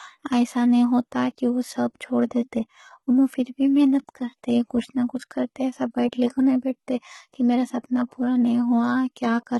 ایسا نہیں ہوتا کہ وہ سب چھوڑ دیتے انہوں پھر بھی محنت کرتے، کچھ نہ کچھ کرتے ایسا بیٹھ کو نہیں بیٹھتے کہ میرا سپنا پورا نہیں ہوا، کیا کر